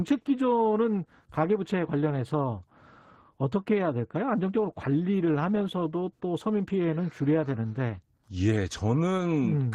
정책 기조는 가계부채 관련해서 어떻게 해야 될까요? 안정적으로 관리를 하면서도 또 서민 피해는 줄여야 되는데. 예, 저는 음.